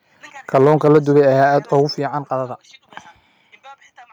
Kalluunka la dubay ayaa aad ugu fiican qadada.